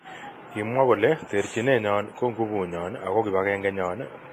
Kimwa kole terjinet nyon ko gubunyon ako kibangenge nyon